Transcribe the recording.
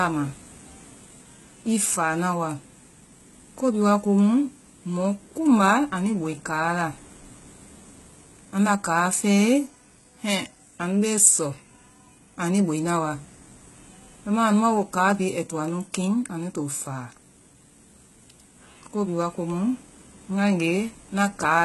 ma, i faha naa wa, ko bhii wa waa komu mɔ kulwmba anui boi kala la anda kala fɛɛlee i anu bee sɔ, anui bai naa wa bɛimaa anu ma woo kala bhii ai lo onu kin anui to faha. Ko bihi waha komu ngɛa kala